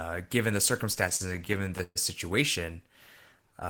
uh, given the circumstances and given the situation,